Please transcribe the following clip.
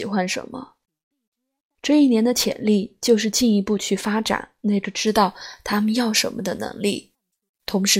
欢什么。这一年的潜力就是进一步去发展那个知道他们要什么的能力，同时